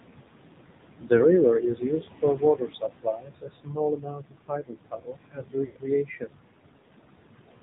The river is used for water supplies, a small amount of hydropower, and recreation.